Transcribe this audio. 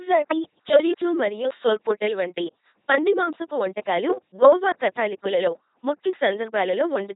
xacuti, chorizo మరియు సోర్పోటెల్ వంటి పంది మాంసపు వంటకాలు గోవా కాథలిక్కులలో ముఖ్య సందర్భాలలో